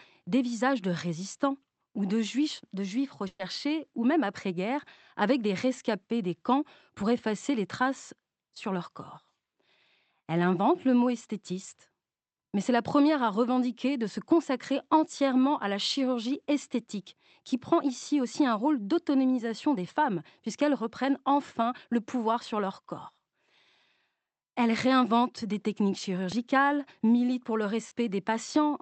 des visages de résistants ou de juifs, de juifs recherchés ou même après-guerre avec des rescapés des camps pour effacer les traces sur leur corps. Elle invente le mot esthétiste mais c'est la première à revendiquer de se consacrer entièrement à la chirurgie esthétique, qui prend ici aussi un rôle d'autonomisation des femmes, puisqu'elles reprennent enfin le pouvoir sur leur corps. Elle réinvente des techniques chirurgicales, milite pour le respect des patients